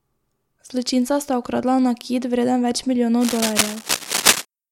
Zločinca sta ukradla nakit, vreden več milijonov dolarjev.